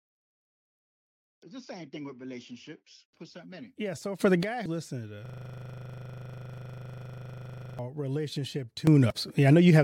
it's the same thing with relationships. Put something in it. Yeah. So for the guy listening to this, call relationship tune ups? Yeah, I know you have